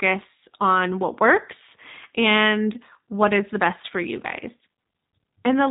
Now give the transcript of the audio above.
focus on what works and what is the best for you guys. And the